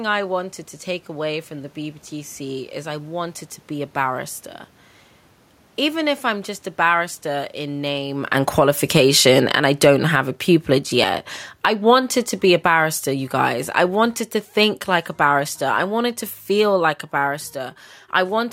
I wanted to take away from the BPTC is I wanted to be a barrister even if I'm just a barrister in name and qualification and I don't have a pupillage yet, I wanted to be a barrister, you guys. I wanted to think like a barrister. I wanted to feel like a barrister. I wanted